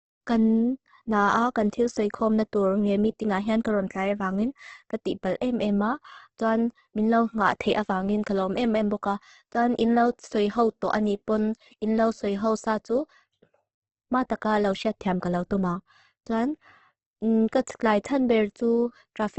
Kan naa kan thiu soi khom na dur ngue miti nga hen karon tlai evangin, ka tibal em em ma, soan min lau nga thea evangin karom em em boka. Soan in lau soi houtu anipon, in lau soi houtu saa tu, maa taka lau set thiam karau tuma. Soan, ka tlai tan ber tu, trafik